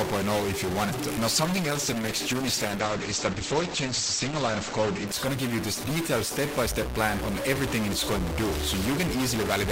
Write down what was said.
4.0 if you wanted to. Now something else that makes Junie stand out is that before it changes a single line of code, it's gonna give you this detailed step-by-step -step plan on everything it's going to do, so you can easily validate